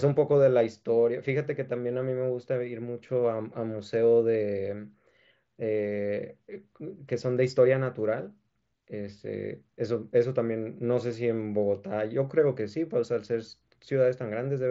un poco de la historia. Fíjate que también a mí me gusta ir mucho a, a museo eh, que son de historia natural. Este, eso, eso también, no sé si en Bogotá, yo creo que sí, pues al ser s- ciudades tan grandes debe